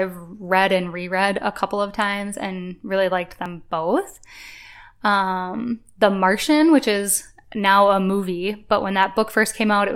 I've read and reread a couple of times and really liked them both. Um, the Martian, which is now a movie, but when that book first came out, it